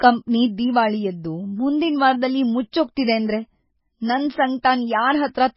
company ದಿವಾಳಿಯೆದ್ದು ಮುಂದಿನ್ವಾರ್ದಲ್ಲಿ ಮುಚ್ಚೋಗ್ತಿದೇಂದ್ರೆ ನನ್‌ ಸಂಕ್ಟನ್ ಯಾರ್ಹತ್ರ